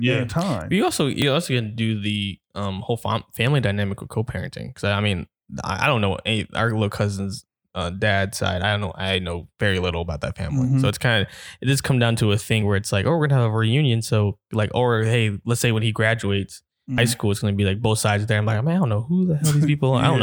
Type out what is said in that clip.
yeah. man time. But you also you also can do the um whole fam- family dynamic with co parenting because I mean I, I don't know any, our little cousins uh, side, I don't know. I know very little about that family, mm-hmm. so it's kind of it just come down to a thing where it's like, oh, we're gonna have a reunion, so like, or hey, let's say when he graduates, mm-hmm. high school, it's going to be like both sides there. I'm like, I, I don't know who the hell these people are. yeah. I don't